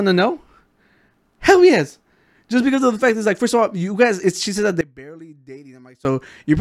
to know hell yes just because of the fact it's like first of all you guys it's she said that they barely dating i'm like so you